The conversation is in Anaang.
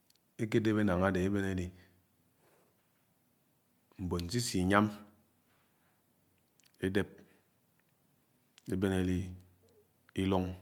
ekékép enañg adi èbén elii mbón sisi-inyám èdép ébén eli ilung